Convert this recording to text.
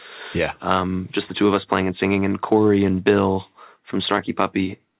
Yeah. Um, just the two of us playing and singing, and Cory and Bill from Snarky Puppy